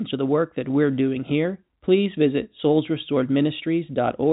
into the work that we're doing here, please visit soulsrestoredministries.org